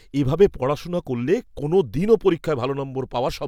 এ ভাবে পড়াশোনা করলে, কোনও দিন পরীক্ষায় ভাল নম্বর পাওয়া